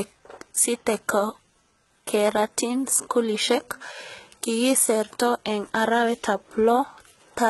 sitekokeratin skulishek, kikiserto eng arawetab loo